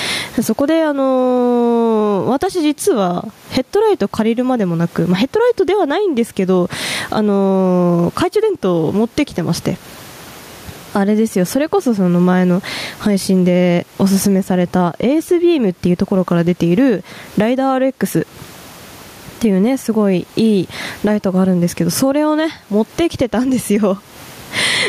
そこであのー、私実はヘッドライト借りるまでもなく、まあ、ヘッドライトではないんですけどあのー、懐中電灯を持ってきてましてあれですよそれこそその前の配信でおすすめされたエースビームっていうところから出ているライダー RX っていうねすごいいいライトがあるんですけどそれをね持ってきてたんですよ